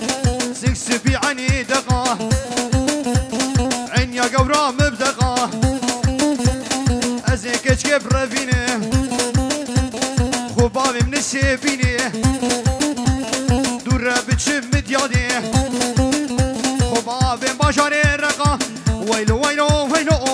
چه بروینه خوباویم نشه بینه دوره بچه مدیانه خوباویم باجاره رقا ویلو ویلو ویلو